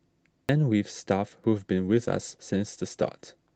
and we've staff who've been with us since the start